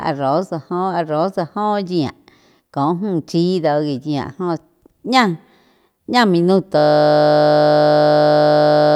arroz do joh arroz do joh yíah koh múh chi do ai yía joh ña-ña minuto